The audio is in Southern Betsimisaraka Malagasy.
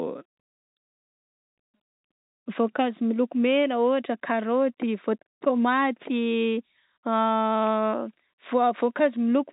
vaonkazo miloko mena ôhatra karaoty; vao- tômaty, a vaoa- vaonkazo moloko